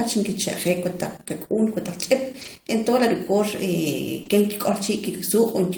pach nkicha'jee kotaq kak'uun kotaq ch'ip entoon la rikoor keh nkik'ol chii la kisuuq' o